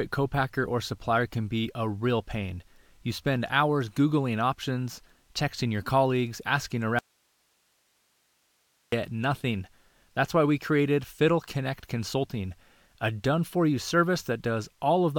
copacker or supplier can be a real pain. You spend hours Googling options, texting your colleagues, asking around get nothing. That's why we created Fiddle Connect Consulting, a done for you service that does all of the